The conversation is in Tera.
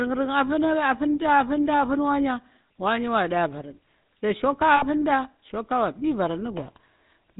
ringiring a funda a funda a fan wanye wanye wa ɗaa varan. Za shika afunda, shoka wa vi yaran nu̱ gwa.